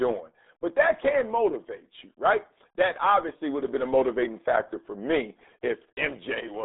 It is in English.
doing. But that can motivate you, right? That obviously would have been a motivating factor for me if MJ was